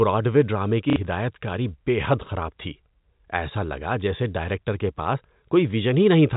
Broadway ڈرامے کی ہدایت کاری بے حد خراب تھی۔ ایسا لگا جیسے ڈائریکٹر کے پاس کوئی وژن ہی نہیں تھا۔